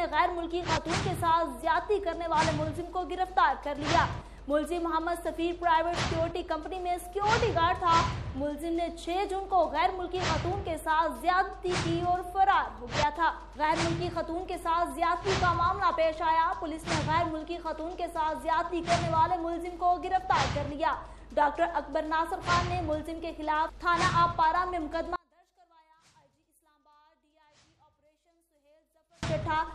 गैर मुल्की खातून के साथ ज्यादती करने वाले मुलजिम को गिरफ्तार कर लिया मुलजिम Mohammad Safeer private security company में सिक्योरिटी गार्ड था मुलजिम ने 6 जून को गैर मुल्की खतून के साथ ज्यादती की और फरार हो गया था गैर मुल्की खतून के साथ ज्यादती का मामला पेश आया पुलिस ने गैर मुल्की खतून के साथ ज्यादती करने वाले मुलजिम को गिरफ्तार कर लिया डॉक्टर अकबर नासर खान ने मुलजिम के खिलाफ थाना आप में मुकदमा दर्ज करवाया IG Islamabad DIG operation Suhail Zafar Chatha